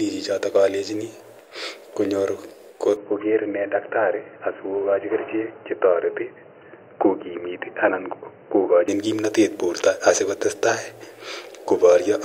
chichotok alechini konyor koler ine dakitari asikokachi kerichek che tareti kokimit anan ko kachin kimnatet porto asikotestai koparya